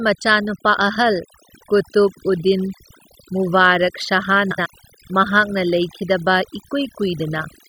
ꯃꯆꯥꯅꯨꯄꯥ ꯑꯍꯜ ꯀꯨꯇꯨꯕꯎꯗꯗꯤꯟ ꯃꯨꯕꯥꯔꯛ ꯁꯍꯥꯅ ꯃꯍꯥꯛꯅ ꯂꯩꯈꯤꯗꯕ ꯏꯀ꯭ꯋꯤ ꯀ꯭ꯋꯤꯗꯅ